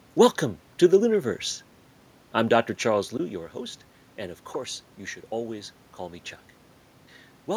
Welcome to the LIUniverse. I'm Dr. Charles Liu, your host, and of course, you should always call me Chuck.